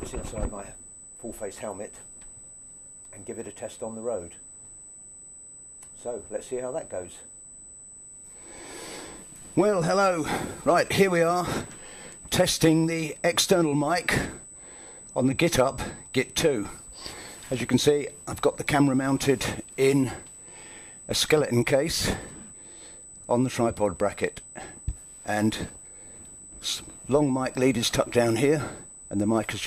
this inside my full face helmet and give it a test on the road. So let's see how that goes. Well, hello. Right, here we are testing the external mic on the GitUp Git 2. As you can see, I've got the camera mounted in a skeleton case on the tripod bracket and long mic lead is tucked down here and the mic is